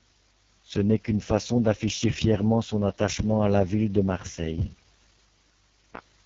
Ce n'est qu'une façon d'afficher fièrement son attachement à la ville de Marseille.